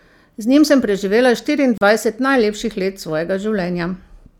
Z njim sem preživela štiriindvajset najlepših let svojega življenja.